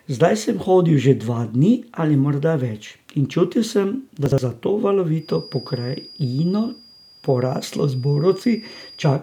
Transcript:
Zdaj sem hodil že dva dni, ali morda več, in čutil sem, da za to valovito pokrajino, poraslo z borovci, čaka